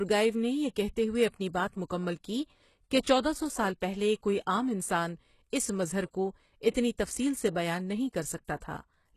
درگاائو نے یہ کہتے ہوئے اپنی بات مکمل کی کہ چودہ سو سال پہلے کوئی عام انسان اس مظہرکو اتنی تفصیل سے بیان نہیں کر سکتا تھا